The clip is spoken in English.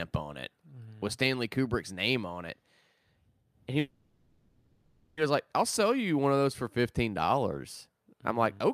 on it, mm-hmm. with Stanley Kubrick's name on it. And he was like, I'll sell you one of those for $15. dollars i am like, mm-hmm.